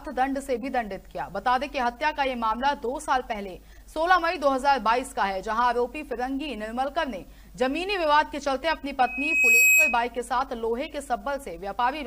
अर्थदंड से भी दंडित किया बता दें कि हत्या का ये मामला दो साल पहले 16 मई 2022 का है जहां आरोपी फिरंगी निर्मलकर ने जमीनी विवाद के चलते अपनी पत्नी फुलेश्वर बाई के साथ लोहे के सब्बल से व्यापारी